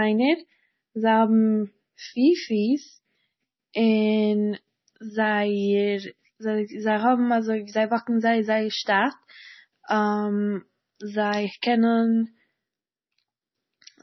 ציינער, זיי האבן פיר פיס און זייער, זיי האבן אזוי ווי, זיי וואקן זייער זייער שטאט PAUSE, זיי קענען,